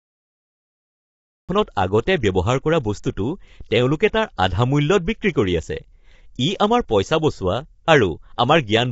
দোকানখনত আগতে ব্যৱহাৰ কৰা বস্তুটো তেওঁলোকে তাৰ আধা মূল্যত বিক্ৰী কৰি আছে। ই আমাৰ পইচা বচোৱা আৰু আমাৰ জ্ঞান